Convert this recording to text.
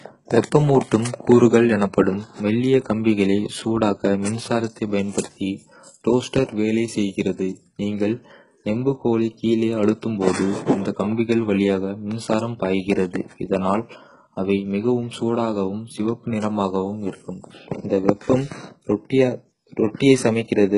வெப்பமூட்டும் கூறுகள் எனப்படும் மெல்லிய கம்பிகளை சூடாக்க மின்சாரத்தைப் பயன்படுத்தி டோஸ்டர் வேலை செய்கிறது. நீங்கள் நெம்புகோலை கீழே அழுத்தும்போது, இந்த கம்பிகள் வழியாக மின்சாரம் பாய்கிறது, இதனால் அவை மிகவும் சூடாகவும் சிவப்பு நிறமாகவும் இருக்கும். இந்த வெப்பம் ரொட்டியை சமைக்கிறது